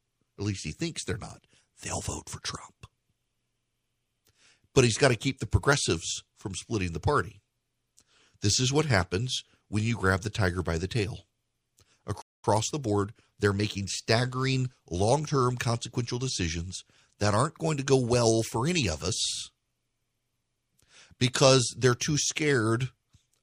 At least he thinks they're not. They'll vote for Trump. But he's got to keep the progressives from splitting the party. This is what happens when you grab the tiger by the tail. Across the board, they're making staggering, long term consequential decisions that aren't going to go well for any of us because they're too scared